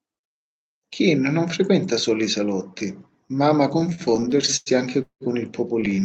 Kean non frequenta solo i salotti, ma ama confondersi anche con il popolino.